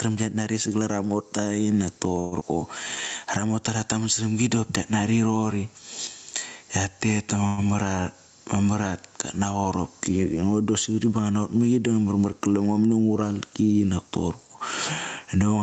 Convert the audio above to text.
giat nari sagal ara morta inak toqorko. Ara mota rataman saramgi doqop ktia nari roqori. Yatet ama mar at katnaqot qopki. Meda si nguat naqot maqi da marmar kalam ngo. Mani va ngu ral ki inak toqorko naniango va